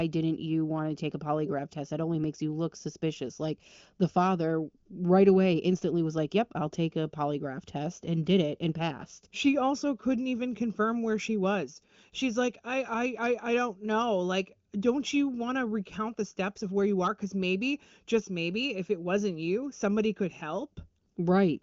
didn't you want to take a polygraph test? That only makes you look suspicious. Like, the father right away instantly was like, yep, I'll take a polygraph test and did it and passed. She also couldn't even confirm where she was. She's like, I, I, I, I don't know. Like, don't you want to recount the steps of where you are? Because maybe, just maybe, if it wasn't you, somebody could help. Right.